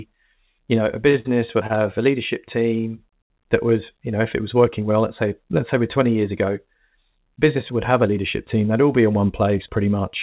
you know, a business would have a leadership team that was, you know, if it was working well, let's say, let's say we're 20 years ago, business would have a leadership team. They'd all be in one place pretty much.